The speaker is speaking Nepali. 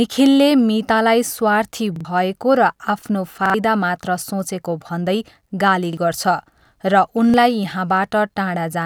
निखिलले मितालाई स्वार्थी भएको र आफ्नो फाइदा मात्र सोचेको भन्दै गाली गर्छ र उनलाई यहाँबाट टाढा